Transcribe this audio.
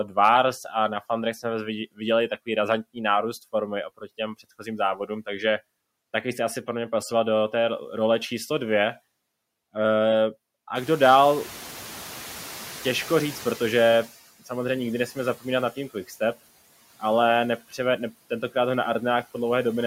Dvars a na Flandrech jsme viděli takový razantní nárůst formy oproti těm předchozím závodům, takže taky se asi pro mě pasoval do té role číslo dvě. Eh, a kdo dál? Těžko říct, protože samozřejmě nikdy nesmíme zapomínat na tým Quickstep, ale nepřeve, ne, tentokrát ho na Ardenách po dlouhé době